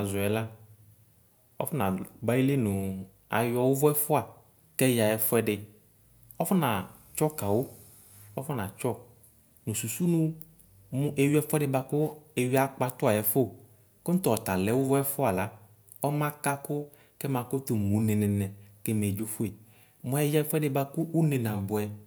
nazɔɛ la ɔfɔnaba ayrli nʋ ayɔ ʋvʋ ɛfʋa kɛyaxa ɛfʋɛdi ɔifɔ natsɔ kawʋ ɔfɔmatsɔ nʋ sʋsʋ nʋ mʋ eur ɛfuɛdi bʋakʋ eur akpatu ayɛfo kofo ɔta lɛ uvʋ ɛfʋa la ɔmaka kʋ kɛmakʋtʋ mʋ ʋne nɛnɛnɛ kem dzofʋe mʋ ɛyaxɛfʋɛdi bʋakʋ une nabʋɛ